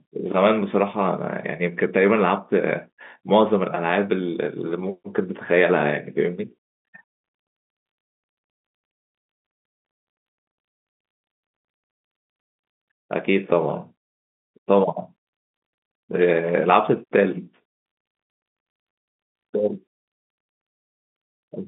زمان بصراحه أنا يعني يمكن تقريبا لعبت آه، معظم الالعاب ال- اللي ممكن تتخيلها يعني فاهمني اكيد طبعا طبعا آه، لعبت التالت انت